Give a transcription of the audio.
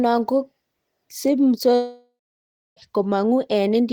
kosipi mzozo komangu en India